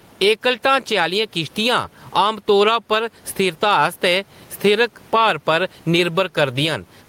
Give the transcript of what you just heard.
एकल ढांचे आह्‌‌‌लियां किश्तियां आमतौरा पर स्थिरता आस्तै स्थिरक भार पर निर्भर करदियां न